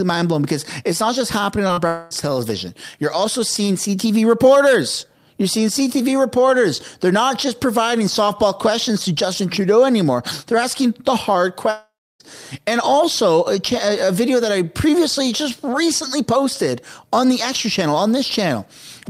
mind blown because it's not just happening on breakfast television. You're also seeing CTV reporters you're seeing CTV reporters. They're not just providing softball questions to Justin Trudeau anymore. They're asking the hard questions. And also a, a video that I previously just recently posted on the Extra channel, on this channel,